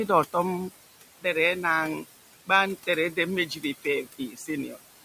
hotom kwa do erena ntere humor eji refe eye sen